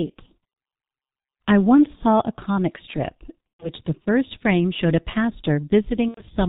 States. I once saw a comic strip which the first frame showed a pastor visiting someone